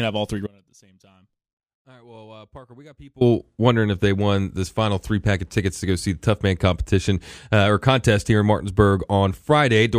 have all three running people wondering if they won this final three pack of tickets to go see the Tough Man competition uh, or contest here in Martinsburg on Friday.